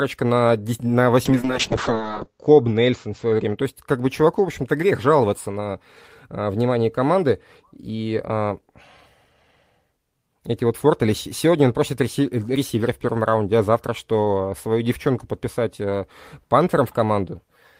парочка на, на восьмизначных а, Коб, Нельсон в свое время. То есть, как бы, чуваку, в общем-то, грех жаловаться на а, внимание команды. И а, эти вот фортели. Сегодня он просит реси ресивера в первом раунде, а завтра что, свою девчонку подписать а, пантером в команду?